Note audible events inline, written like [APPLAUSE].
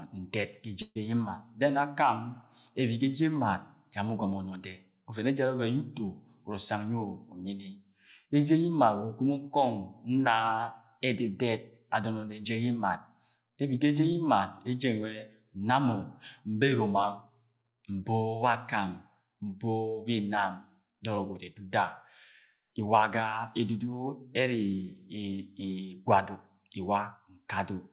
ndẹd ga eje yi nmad, dẹn akam ẹbi ga eje yi nmad ja mọ ugọm una ọdẹd ọvẹn ẹjarẹ ọvẹn yẹ uto uru usang yẹ anyi ni eje yi nmad wa okomo kọng nna ededed ad ọn ọnnẹ eje yi nmad, ẹbi ga eje yi nmad eje nwẹ nna mọ nbo eromam nbo wakam, nbo bi Inam nọrọ gwud iduda iwa ga edudu iri [HESITATION] igwa aduk, iwa nka aduk,